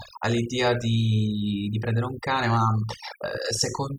all'idea di, di prendere un cane, ma eh, secondo